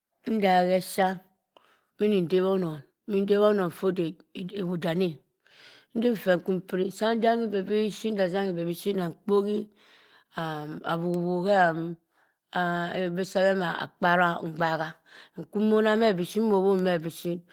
. Nsah kheshaa minin ndep onon ndebhonon fodeh ewo dani e. Nsim ffe inkwu impri saa nfanghi ffe bishit. nssa sanghi ffe bishit ndamkpohi awughuwuhu ham ebi saa bema akpara mgbaha nkwu mmona meh bishit immoh meh bishit